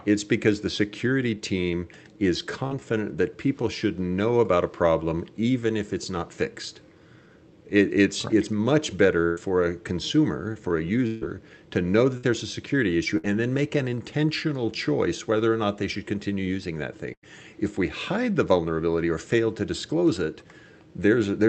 It's because the security team is confident that people should know about a problem even if it's not fixed. It, it's right. it's much better for a consumer, for a user, to know that there's a security issue and then make an intentional choice whether or not they should continue using that thing. If we hide the vulnerability or fail to disclose it, there's a, there's